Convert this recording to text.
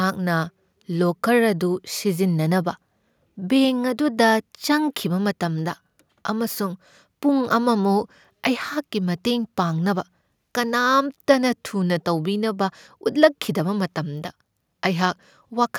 ꯑꯩꯍꯥꯛꯅ ꯂꯣꯀꯔ ꯑꯗꯨ ꯁꯤꯖꯤꯟꯅꯅꯕ ꯕꯦꯡꯛ ꯑꯗꯨꯗ ꯆꯪꯈꯤꯕ ꯃꯇꯝꯗ ꯑꯃꯁꯨꯡ ꯄꯨꯡ ꯑꯃꯃꯨꯛ ꯑꯩꯍꯥꯛꯀꯤ ꯃꯇꯦꯡ ꯄꯥꯡꯅꯕ ꯀꯅꯥꯝꯇꯅ ꯊꯨꯅ ꯇꯧꯕꯤꯅꯕ ꯎꯠꯂꯛꯈꯤꯗꯕ ꯃꯇꯝꯗ ꯑꯩꯍꯥꯛ ꯋꯥꯈꯜ